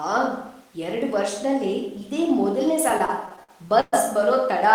ವಾಹ್, ಎರಡು ವರ್ಷದಲ್ಲೇ ಇದೇ ಮೊದಲ್ನೇ ಸಲ ಬಸ್ ಬರೋದ್ ತಡ